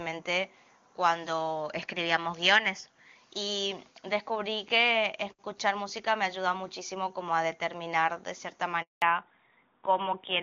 cuando escribíamos guiones. Y descubrí que escuchar música me ayuda muchísimo como a determinar de cierta manera cómo quiero